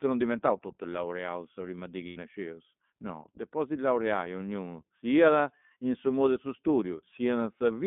non diventaus totus laureaus sa primu dì chi nascieus, no, e po si laureai donniunu, siat in su mod'e su studiu sia in sa